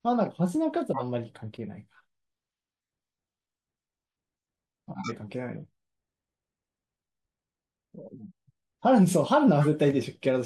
まあなんか星の数はあんまり関係ないか。あんまり関係ないね。春の、そう、春のは絶対でしょ、キャラだ